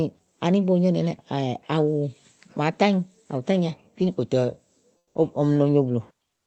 ani ígbɔ ówó nyo ínɛ nɛ́ɛ̀ àwù màa tányi àwù tányi a kini kòté ɔm ɔm nonyo blù.